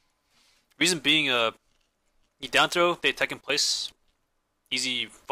Reason being, uh, you down throw, they attack in place, easy follow